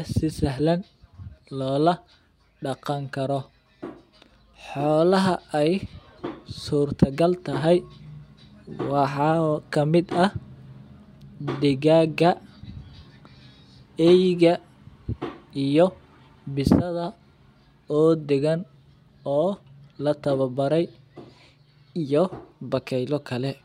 si sahlan lola daqan karo xolaha ee surta gal tahay waxaa kamiid ah digaga eyga iyo bisada oo dagan oo la tawabare iyo bakeyla kale,